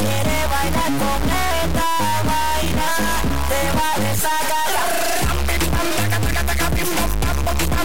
quiere bailar con esta vaina, te va a desacatar.